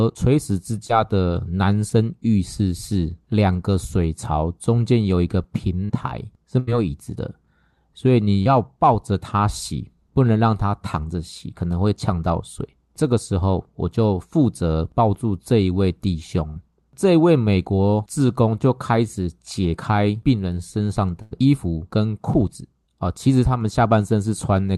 垂死之家的男生浴室是两个水槽，中间有一个平台，是没有椅子的，所以你要抱着他洗，不能让他躺着洗，可能会呛到水。这个时候，我就负责抱住这一位弟兄，这位美国志工就开始解开病人身上的衣服跟裤子啊，其实他们下半身是穿那